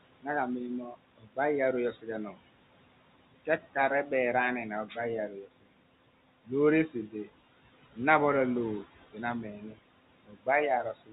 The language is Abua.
na ka miori ni mo ogba iyaar oye osighebom ke /kor obeeraan nyina ogba iyaar oye osighrom coor esi di na pho r aloor bin na amini ni mo ogba iyaar